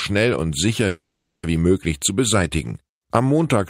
schnell und sicher wie möglich zu beseitigen. Am Montag